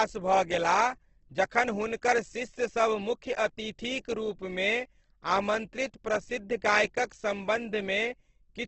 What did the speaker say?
भऽ गेलाह जखन हुनकर शिष्यसभ मुख्य अतिथिक रूपमे आमन्त्रित प्रसिद्ध गायकक सम्बन्धमे